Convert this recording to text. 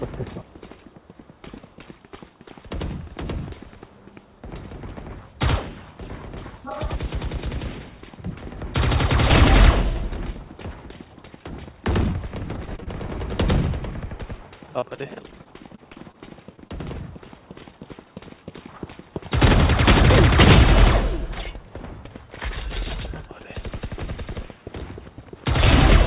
got this one.